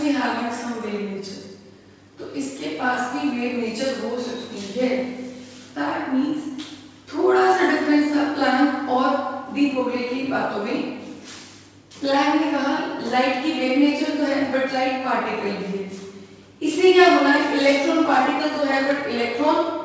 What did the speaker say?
grade nature हो सकती है दैट मीन्स थोड़ा सा डिफरेंस था प्लैंक और दी गोगले की बातों में प्लैंक ने कहा लाइट की वेव नेचर तो है बट लाइट पार्टिकल भी है इसलिए क्या बोला है इलेक्ट्रॉन पार्टिकल तो है बट इलेक्ट्रॉन